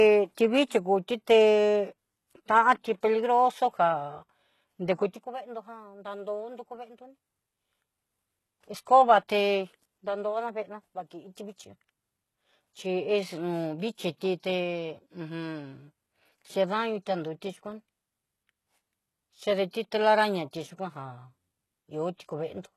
tí xhivichi kú tité tanti peligroso ká'a dekuti kuveedó jan dandó dukuveendó ní escoba, té dandó veená vakití vichí, chí es no vixhí ti té uju che daño té tanoxtixman dechetí telarañatí tixhua jan ihó chikoveendó.